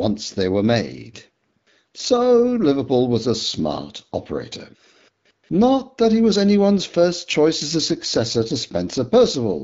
once they were made. So Liverpool was a smart operator. Not that he was anyone's first choice as a successor to Spencer Perceval.